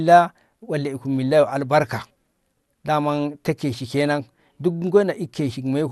milla ki yo albar ka daman ita keshi kenan duk ngo na iko keshi moi